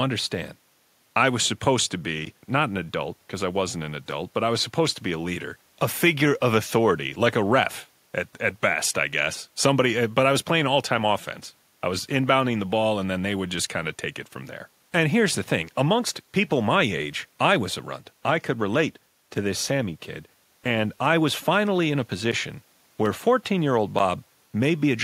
understand, I was supposed to be not an adult because I wasn't an adult, but I was supposed to be a leader, a figure of authority, like a ref at, at best, I guess. Somebody, eh, but I was playing all time offense. I was inbounding the ball, and then they would just kind of take it from there. And here's the thing amongst people my age, I was a runt. I could relate to this Sammy kid. And I was finally in a position where 14 year old Bob may be a